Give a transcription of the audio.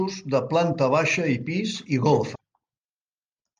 de planta baixa i pis i golfes.